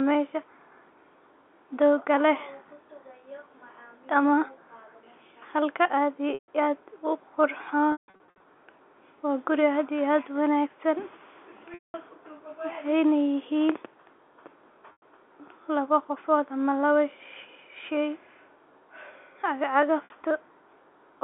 mesha doga leh ama halka aad iyo aad u qurxon .Waa guri aad iyo aad u wanagsan waxayna yihin laba qofod ama laba shey cagacagaftu